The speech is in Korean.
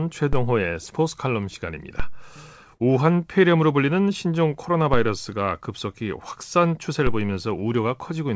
최동호의 스포츠 칼럼 시간입니다. 우한 폐렴으로 불리는 신종 코로나 바이러스가 급속히 확산 추세를 보이면서 우려가 커지고